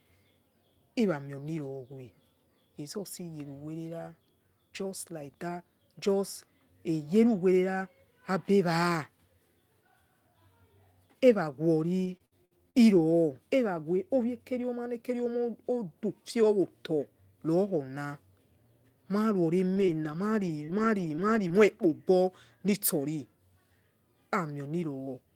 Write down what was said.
iramioniro we ejusi yeruwerera just like that just eyere werera abewa ewawori iror erawe owi ekheri ana no du fiowoto rokhona maruore emena mari moi kpobo nitsori emioniro